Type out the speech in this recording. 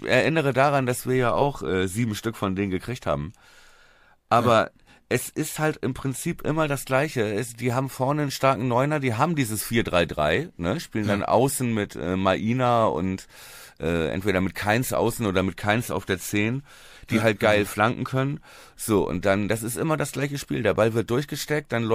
erinnere daran, dass wir ja auch äh, sieben Stück von denen gekriegt haben. Aber ja. es ist halt im Prinzip immer das Gleiche. Es, die haben vorne einen starken Neuner, die haben dieses 4-3-3, ne? spielen ja. dann außen mit äh, Maina und äh, entweder mit Keins außen oder mit Keins auf der 10, die halt geil flanken können. So, und dann, das ist immer das gleiche Spiel. Der Ball wird durchgesteckt, dann